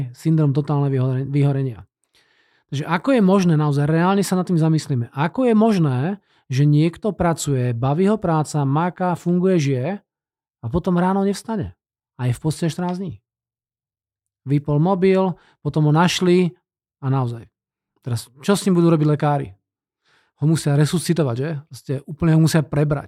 syndrom totálne vyhorenia. Takže ako je možné, naozaj reálne sa nad tým zamyslíme, ako je možné, že niekto pracuje, baví ho práca, máka, funguje, žije a potom ráno nevstane. A je v postele 14 dní. Vypol mobil, potom ho našli a naozaj Teraz, čo s ním budú robiť lekári? Ho musia resuscitovať, že? Ste, úplne ho musia prebrať.